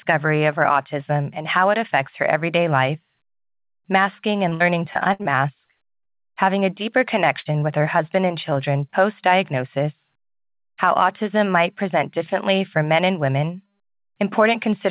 discovery of her autism and how it affects her everyday life, masking and learning to unmask, having a deeper connection with her husband and children post diagnosis, how autism might present differently for men and women, important